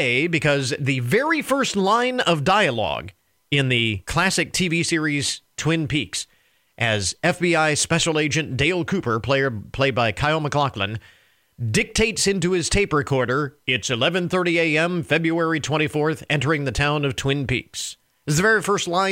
because the very first line of dialogue in the classic TV series Twin Peaks, as FBI Special Agent Dale Cooper, player, played by Kyle MacLachlan, dictates into his tape recorder, it's 11:30 a.m., February 24th, entering the town of Twin Peaks. This is the very first line